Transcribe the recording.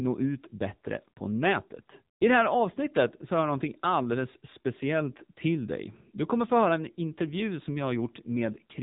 nå ut bättre på nätet. I det här avsnittet så har jag någonting alldeles speciellt till dig. Du kommer få höra en intervju som jag har gjort med